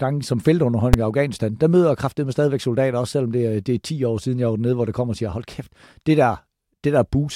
gange som feltunderholdning i Afghanistan, der møder jeg kraftedeme stadigvæk soldater, også selvom det er, det er 10 år siden, jeg var nede, hvor det kommer og siger, hold kæft, det der, det der boost,